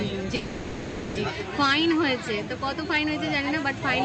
fine হয়েছে তো কত ফাইন হয়েছে জানি না বাট ফাইন